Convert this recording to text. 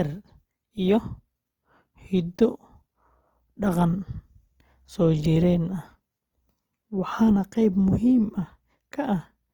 iyo hiddo-dhaqan soo jireen ah, waxaana qayb muhiim ah ka ah